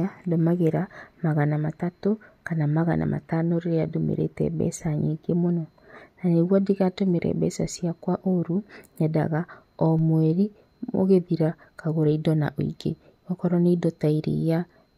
ndũmagĩra magana matatũ kana magana matano rĩrĩa ndũmĩrĩte mbeca nyingĩ mũno na nĩguo ndĩgatũmĩre mbeca ciakwa ũrũ nyendaga omweri ũgĩthira ngagũra indo na wĩingĩ wakorwo nĩ indo ta irĩa,